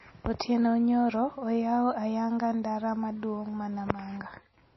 Otieno nyoro oyao ayanga ndara maduong` ma Namanga